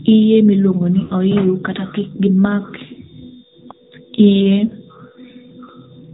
iye miluongo ni oiw kata kik gimak iye